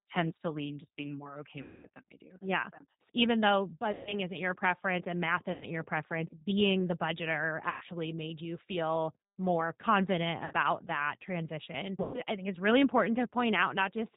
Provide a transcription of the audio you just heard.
tends to lean just being more okay than I do. Yeah. even though budgeting isn't your preference and math isn't your preference, being the budgeter actually made you feel more confident about that transition, which I think is really important to point out, not just